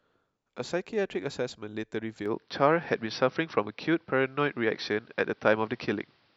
a psychiatric assessment later revealed Char had been suffering from acute paranoid reaction at the time of the killing